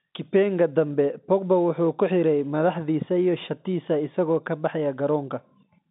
Kipenga dambe, Pogba wuxuu ku xidhay madaxdiisa iyo shatiisa isagoo ka baxaya garoonka.